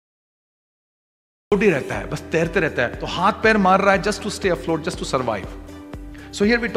afloat ही रहता है बस तैरते रहता है तो हाथ पैर मार रहा है just to stay afloat just to survive so here we